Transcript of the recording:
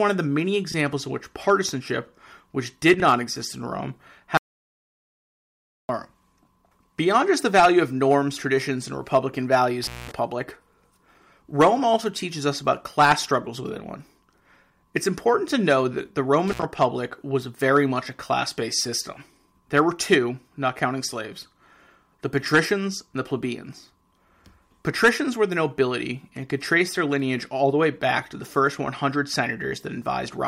one of the many examples in which partisanship, which did not exist in Rome, has maiorum. Beyond just the value of norms, traditions, and Republican values republic, Rome also teaches us about class struggles within one. It's important to know that the Roman Republic was very much a class based system. There were two, not counting slaves the patricians and the plebeians. Patricians were the nobility and could trace their lineage all the way back to the first 100 senators that advised